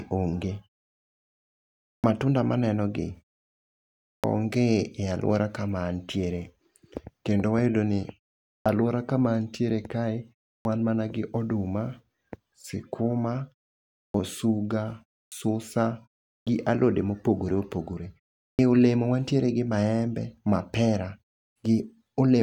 onge, matunda maneno gi onge e aluora kama antiere kendo wayudo ni aluora kama antiere kae wan mana gi oduma ,sikuma, osuga ,susa gi alode mopogore opogore. E olemo wantiere gi maembe, mapera gi olemo